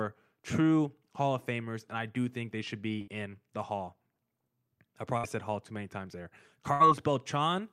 true Hall of Famers, and I do think they should be in the Hall. I probably said Hall too many times there. Carlos Beltran,